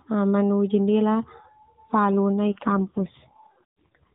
Manu jendela falu nai kampus.